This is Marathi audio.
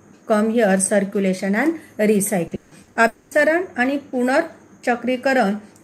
Come here, circulation and recycling. अभिसरण आणि पुनर्चक्रीकरण